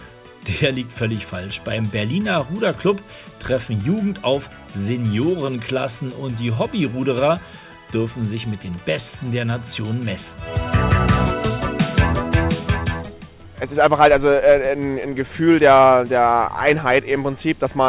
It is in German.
der liegt völlig falsch. Beim Berliner Ruderclub treffen Jugend auf Seniorenklassen und die Hobbyruderer dürfen sich mit den Besten der Nation messen. Es ist einfach halt also äh, ein, ein Gefühl der, der Einheit im Prinzip, dass